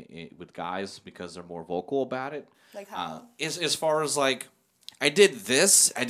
in, with guys because they're more vocal about it. Like uh, how? as as far as like, I did this, I